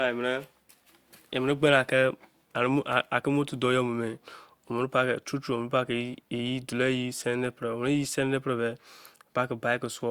pa- ke bitu suo.